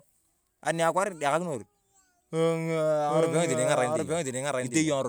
Akwaar na edekakinor, eeh ng'aropiyae ng'esi king’arakinete yong. Itee yong